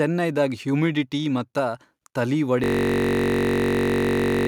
ಚೆನ್ನೈದಾಗ್ humidity ಮತ್ತ ತಲಿ ವಡಿಯಹಂಗ್ ನಂಗ್